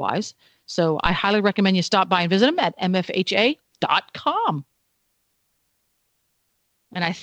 otherwise. So I highly recommend you stop by and visit them at mfha.com. And I